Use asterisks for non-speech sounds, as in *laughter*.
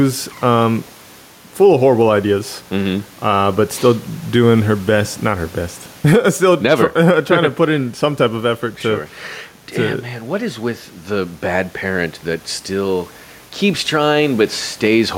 was um, full of horrible ideas, mm-hmm. uh, but still doing her best. Not her best. *laughs* still never tr- *laughs* trying to put in *laughs* some type of effort to. Sure. Damn, to, man, what is with the bad parent that still keeps trying but stays